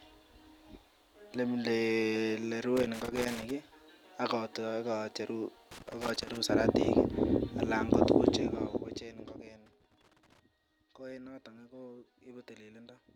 ole ruen ngokenik ak acheru saratikeng kochen ngokenik . ko noto koibu tililindo